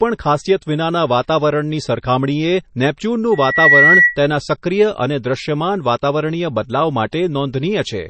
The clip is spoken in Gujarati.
ખાસિયત વિનાના વાતાવરણની સરખામણીએ નેપચ્યુનનું વાતાવરણ તેના સક્રીય અને દૃશ્યમાન વાતાવરણીય બદલાવ માટે નોંધનીય છે.